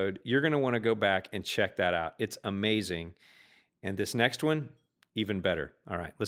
you're going to want to go back and check that out. It's amazing. And this next one, even better. All right, let's